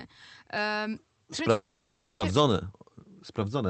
Sprawdzony sprawdzone